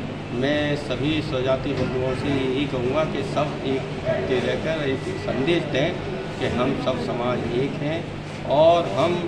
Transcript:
मैं सभी स्वजाति बंधुओं से यही कहूँगा कि सब एक के रहकर एक संदेश दें कि हम सब समाज एक हैं और हम